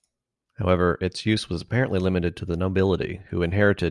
However, its use was apparently limited to the nobility, who inherited